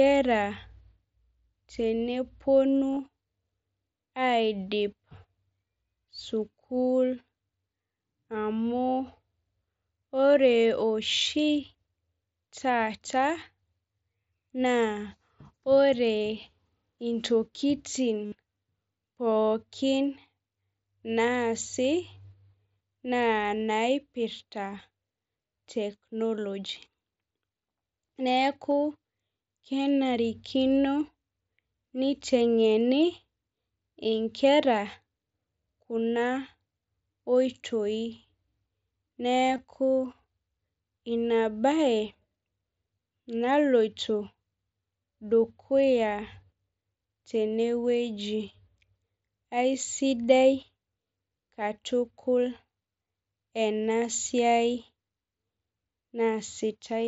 inkera teneponu aidip sukul amu ore oshi taata naa ore intokitin pooki anaasi na naipirta technology neaku kenarikino nitengeni nkera kuna oitoi neaku inabae naloito dukuya tenewueji aisidai katukul enasiai naasitae.